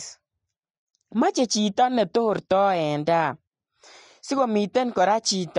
machei chitoo netortai en tai sikomiteen kora chitoo